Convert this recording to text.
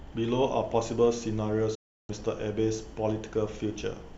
below are possible scenarios Mister Abe's political future